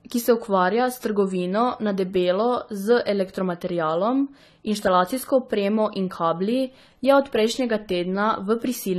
ki se ukvarja s trgovino na debelo z elektromaterialom, inštalacijsko opremo in kabli, je od prejšnjega tedna v prisilni